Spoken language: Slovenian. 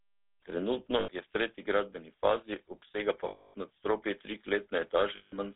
Trenutno je v tretji gradbeni fazi, obsega pa pet nadstropij, tri kletne etaže